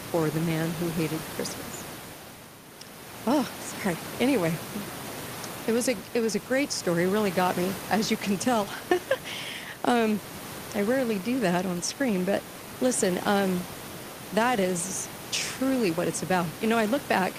for the man who hated Christmas. Oh, sorry. Anyway, it was a it was a great story. really got me, as you can tell. um, I rarely do that on screen, but listen, um, that is truly what it's about. You know, I look back